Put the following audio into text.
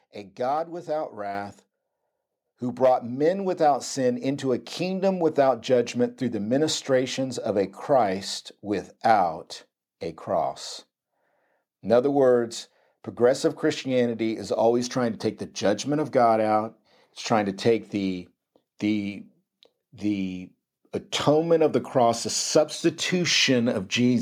a God without wrath who brought men without sin into a kingdom without judgment through the ministrations of a Christ without a cross. In other words, Progressive Christianity is always trying to take the judgment of God out. It's trying to take the the the atonement of the cross, the substitution of Jesus